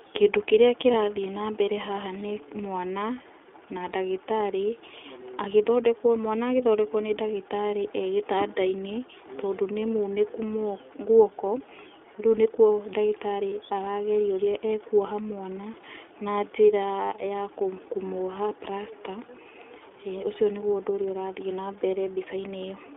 Kĩndu kĩrĩa kĩrathiĩ na mbere haha nĩ mwana na ndagĩtarĩ, agithondekwo, mwana agĩthondekwo egĩtanda-inĩ, tondũ ni muniku gwoko, rĩu nikuo ndagitari arageria ũrĩa ekuoha mwana, na njĩra ya kumwoha plaster. ĩĩ ũcio niguo ũndũ ũrĩa ũrathiĩ na mbere mbica-inĩ ĩyo.